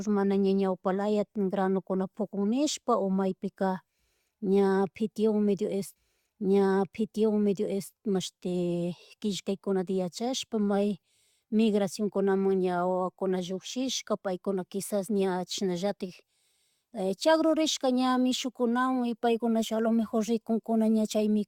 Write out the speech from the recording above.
mana ña ñawpalaya granukuna fukunishpa o maypika ña pitiyun medio mashti kishkaykunata yachashpa may, migración kunaman ña wawakuna llushishka paykuna kisas ña chashnallatik. Chagrurishka ña mishukunawan y paykunash a lo mejor rikunkuna ña chay